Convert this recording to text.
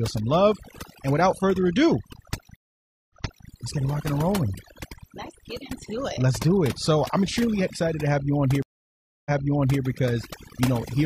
some love, and without further ado let's get it rocking and rolling. Let's get into it. Let's do it. So I'm extremely excited to have you on here because, you know, here